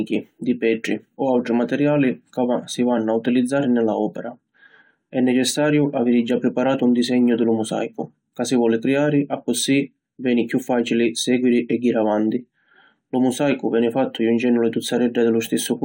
nichi di petri o autri materiali ca si vannu a utilizzari ni la opera. È necessariu aviri già priparatu un disegnu di lu musaicu ca si voli criari accussì veni chiù facili seguiri e jiri avanti. Lu musaicu veni fattu juncennu li tuzzaredda di lu stissu